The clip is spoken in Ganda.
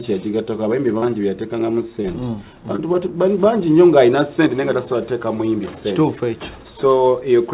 kyeyagigattako abayimbi bangi byeyatekangamu sente mm, mm. abantu bangi nnyo ng'alina sente naye nga tasobola teeka muyimbi sente so eyo